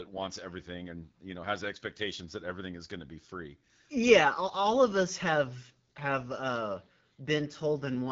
that wants everything and you know has expectations that everything is going to be free so- yeah all of us have have uh been told in